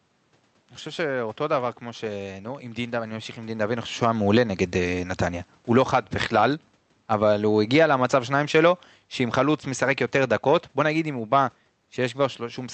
אני חושב שאותו דבר כמו ש... נו, עם דין דוד, אני ממשיך עם דין דוד, אני חושב שהוא היה מעולה נגד אה, נתניה. הוא לא חד בכלל, אבל הוא הגיע למצב שניים שלו, שאם חלוץ משחק יותר דקות, בוא נגיד אם הוא בא, שיש כבר, של... שהוא משחק איזה